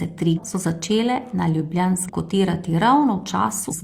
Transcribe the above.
Triglav so začele na Ljubljanski kotirati ravno v času